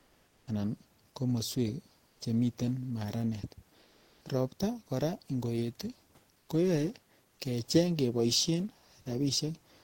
anan komoswek che miten maranet. Ropta kora ingoet koyae kecheng keboisien rapisiek